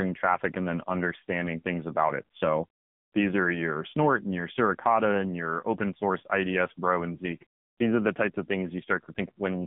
traffic and then understanding things about it. So these are your snort and your suricata and your open source IDS bro and Zeek. These are the types of things you start to think when